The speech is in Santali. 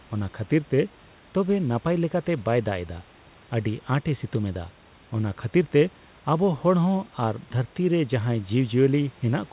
᱾ ᱚᱱᱟ ᱠᱷᱟᱹᱛᱤᱨ ᱛᱮ ᱛᱚᱵᱮ ᱱᱟᱯᱟᱤ ᱞᱮᱠᱟᱛᱮ ᱵᱟᱭ ᱫᱟᱜ ᱮᱫᱟ, ᱟᱹᱰᱤ ᱟᱸᱴᱮᱭ ᱥᱤᱛᱩᱝ ᱮᱫᱟ ᱾ ᱚᱱᱟ ᱠᱷᱟᱹᱛᱤᱨ ᱛᱮ ᱟᱵᱚ ᱦᱚᱲ ᱦᱚᱸ ᱟᱨ ᱫᱷᱟᱹᱨᱛᱤ ᱨᱮ ᱡᱟᱦᱟᱸᱭ ᱡᱤᱵ ᱡᱤᱭᱟᱹᱞᱤ ᱦᱮᱱᱟᱜ